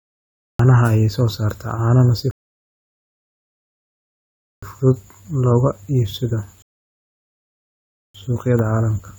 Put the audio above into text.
Lo'da caanaha ayaa soo saarta caano si fudud looga iibsado suuqyada caalamka.